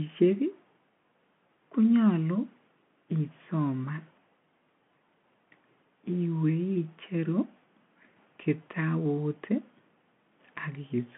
konyolu isoman iwee icheru kitabut ak